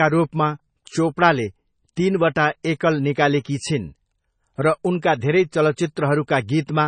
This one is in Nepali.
रूपमा, चोपडाले तिनवटा एकल निकालेकी छिन् र उनका धेरै चलचित्रहरूका गीतमा